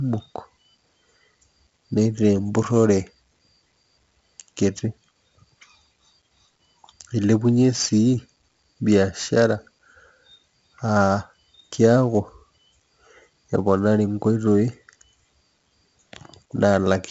kumok naitaa empurore kiti. ilepunye sii biashara aa kiaku keponari nkoitoi,